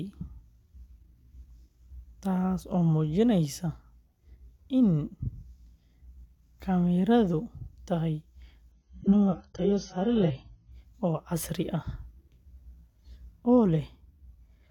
taas oo muujinaysa in kaamiradu tahay nooc tayo sare leh oo casri ah, oo leh